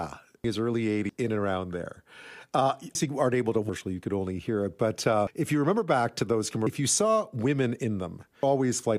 early in and around there. Uh, obviously aren't able to commercial. You could only hear it. But uh, if you remember back to those commercials if you saw women in them, always flight